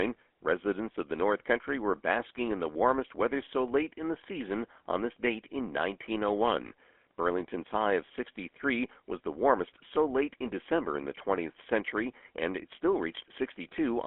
residents of the North Country were basking in the warmest weather so late in the season on this date in 1901, Burlington's high of 63 was the warmest so late in December in the 20th century, and it still reached 62